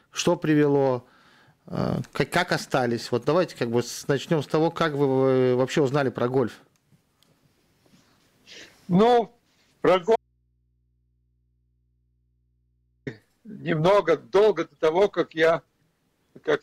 что привело, как, остались. Вот давайте как бы начнем с того, как вы вообще узнали про гольф. Ну, про гольф бы немного долго до того, как я, как